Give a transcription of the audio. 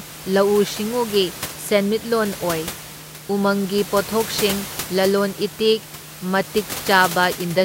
ꯂꯧꯎ ꯁꯤꯡꯎꯒꯤ ꯁꯦꯟꯃꯤꯠꯂꯣꯟ ꯑꯣꯏ, ꯎꯃꯪꯒꯤ ꯄꯣꯊꯣꯛꯁꯤꯡ ꯂꯂꯣꯟ ꯏꯇꯤꯛ ꯃꯇꯤꯛ ꯆꯥꯕ